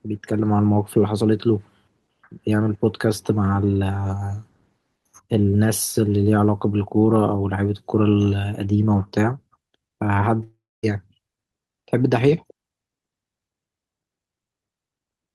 بيتكلم عن المواقف اللي حصلت له يعمل بودكاست مع ال... الناس اللي ليها علاقة بالكورة أو لعيبة الكورة القديمة وبتاع فحد يعني تحب الدحيح؟